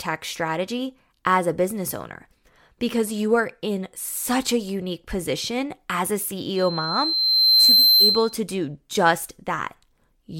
tax strategy as a business owner because you are in such a unique position as a CEO mom to be able to do just that.